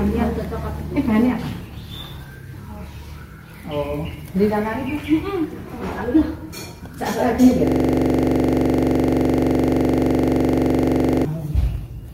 oh di kamar ya? ini Ada ini ya kemana ya?